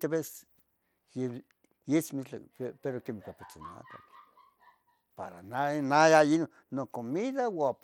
veces givi, ismi pero quemeh ica pitzonacatl. Para nah ya inon no comida uan